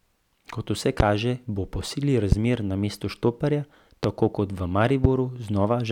Kot vse kaže, bo po sili razmer na mestu štoperja, tako kot v Mariboru, znova